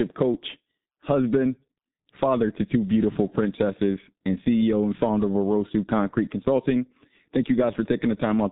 coach, husband, father to two beautiful princesses, and CEO and founder of a Rose Through Concrete Consulting. Thank you guys for taking the time out